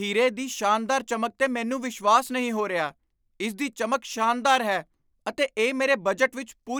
ਹੀਰੇ ਦੀ ਸ਼ਾਨਦਾਰ ਚਮਕ 'ਤੇ ਮੈਨੂੰ ਵਿਸ਼ਵਾਸ ਨਹੀਂ ਹੋ ਰਿਹਾ! ਇਸ ਦੀ ਚਮਕ ਸ਼ਾਨਦਾਰ ਹੈ ਅਤੇ ਇਹ ਮੇਰੇ ਬਜਟ ਵਿੱਚ ਪੂਰੀ